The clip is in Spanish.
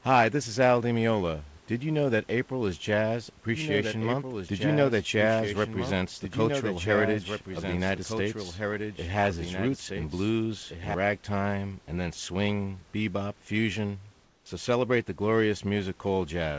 Hi, this is Al Meola. Did you know that April is Jazz Appreciation Month? Did you know that jazz represents the cultural heritage of the United States? It has its roots in blues and ragtime, and then swing, bebop, fusion. So celebrate the glorious music called jazz.